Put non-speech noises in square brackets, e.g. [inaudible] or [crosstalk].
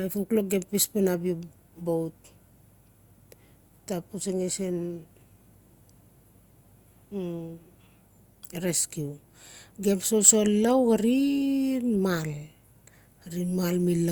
five o clock gem pispan abia boat ta putsang siin [hesitation] rescue gem solsol lau xarin mal xarin mal ma